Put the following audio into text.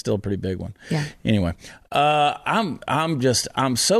still a pretty big one. Yeah. Anyway, uh, I'm, I'm just, I'm so